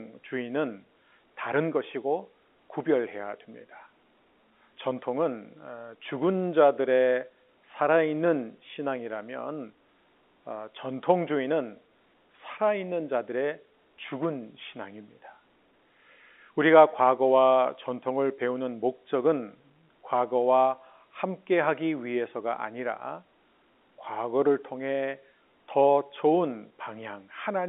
전통주의는 다른 것이고 구별해야 됩니다. 전통은 어, 죽은 자들의 살아있는 신앙이라면 어, 전통주의는 살아있는 자들의 죽은 신앙입니다. 우리가 과거와 전통을 배우는 목적은 과거와 함께하기 위해서가 아니라 과거를 통해 더 좋은 방향, 하나님이